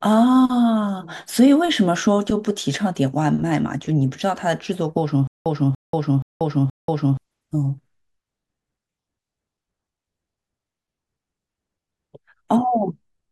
啊，所以为什么说就不提倡点外卖嘛？就你不知道它的制作过程嗯，哦，